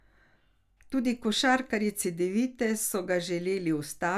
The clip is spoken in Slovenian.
Tudi košarkarji Cedevite so ga želeli